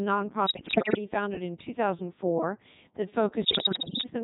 nonprofit charity founded in 2004 that focuses on youth